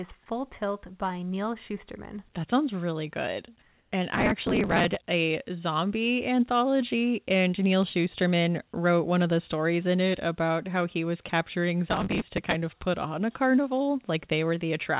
Full Tilt by Neal Shusterman. That sounds really good. And I actually read a zombie anthology, and Neal Shusterman wrote one of the stories in it about how he was capturing zombies to kind of put on a carnival, like they were the